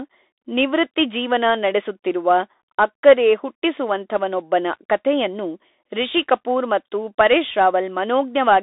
ನಿವೃತ್ತಿ ಜೀವನ ನಡೆಸುತ್ತಿರುವ, ಅಕ್ಕರೆ ಹುಟ್ಟಿಸುವಂಥವನೊಬ್ಬನ ಕಥೆಯನ್ನು ರಿಷಿ ಕಪೂರ್ ಮತ್ತು ಪರೇಶ್ ರಾವಲ್ ಮನೋಜ್ಞವಾಗಿ